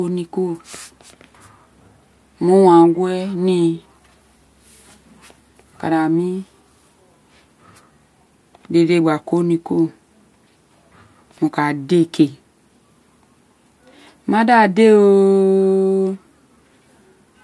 ní ku ro mí uwangue ní wo kada mí dede gba ko ní wo ka de ke wo ma da de oooooo